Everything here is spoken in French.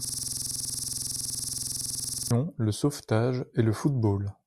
natation, le sauvetage, et le football.